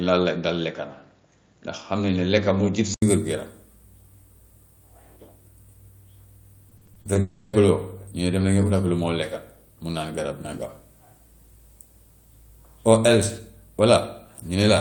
laa laaj ndax lekka na, ndax xam nañ ne lekka moo jiitu si wér-gu-yaram. Bu fekkee lekkuloo ñu ne dem leen ngeen utal ko lu moo lekka mu naan garab, naan garab, or else walla ñu ne la